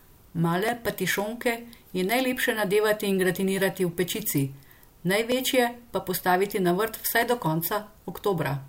Male patišonke je najlepše nadevati in gratinirati v pečici, največje pa postaviti na vrt vsaj do konca oktobra.